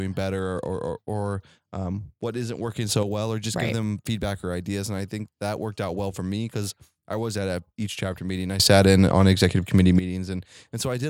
better or or, or um, what isn't working so well or just right. give them feedback or ideas and i think that worked out well for me because i was at a, each chapter meeting i sat in on executive committee meetings and and so i did